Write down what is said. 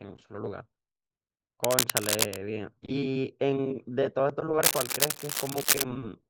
en un solo lugar. Cónchale, bien. Y en, de todos estos lugares, ¿cuál crees que es como que mm,